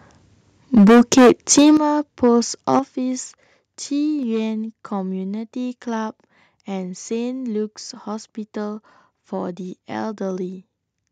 Bukit Timah Post Office Ci Yuan Community Club and Saint Luke's Hospital For The Elderly